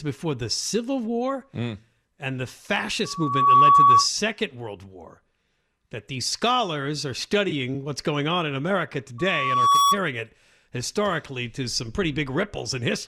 before the Civil War mm. and the fascist movement that led to the Second World War. That these scholars are studying what's going on in America today and are comparing it historically to some pretty big ripples in history